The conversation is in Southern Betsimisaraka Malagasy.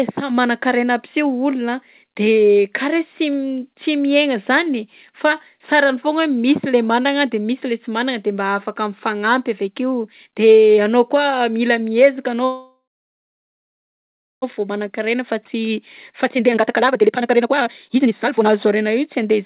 samy manan-karena aby si olona de karaha sy m- tsy miaigna zany fa sarany foagna hoe misy le managna de misy le tsy managna de mba afaka mifagnampy avy akeo, de anao koa mila mihezaka anao vao manan-karena fa tsy fa tsy andeha hangataka lava, de le mpagnankarena koa izy nizaly vao nahazo harena io tsy andeha